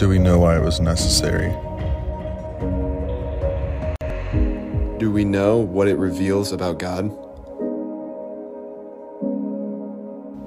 Do we know why it was necessary? Do we know what it reveals about God?